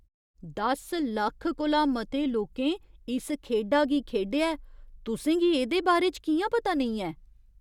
दस लक्ख कोला मते लोकें इस खेढा गी खेढेआ ऐ। तुसें गी एह्दे बारे च कि'यां पता नेईं ऐ?